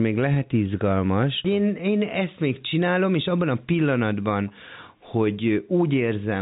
még lehet izgalmas. Én, én ezt még csinálom, és abban a pillanatban, hogy úgy érzem,